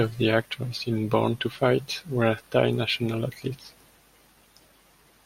of the actors in "Born to Fight" were Thai national athletes.